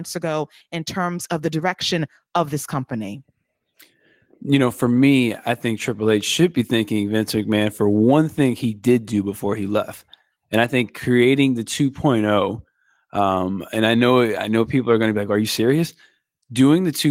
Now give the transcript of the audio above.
months ago in terms of the direction of this company. You know, for me, I think Triple H should be thanking Vince McMahon for one thing he did do before he left. And I think creating the 2.0, um, and I know I know people are going to be like, "Are you serious?" Doing the